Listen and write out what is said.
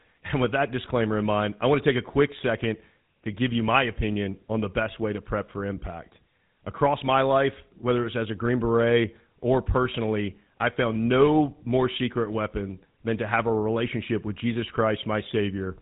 And with that disclaimer in mind, I want to take a quick second to give you my opinion on the best way to prep for impact. Across my life, whether it was as a Green Beret or personally, I found no more secret weapon than to have a relationship with Jesus Christ, my Savior,